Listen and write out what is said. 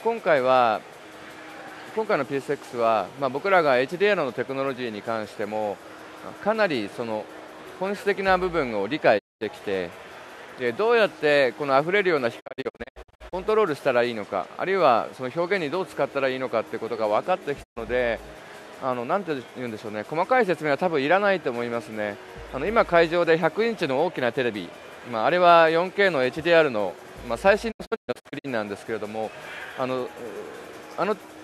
今回は今回の PSX は、まあ、僕らが HDL のテクノロジーに関してもかなりその本質的な部分を理解てきてでどうやってこの溢れるような光をねコントロールしたらいいのかあるいはその表現にどう使ったらいいのかってことが分かってきのであのなんて言うんでしょうね細かい説明は多分いらないと思いますねあの今会場で100インチの大きなテレビ今あれは 4K の HDR の、まあ、最新のソニーのスクリーンなんですけれどもあのあの